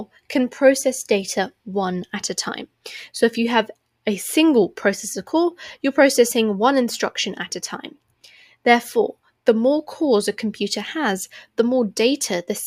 can process data one at a time. So if you have a single processor core, you're processing one instruction at a time. Therefore, the more cores a computer has, the more data the